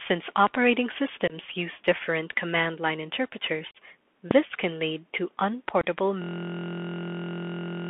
Since operating systems use different command-line interpreters this can lead to unportable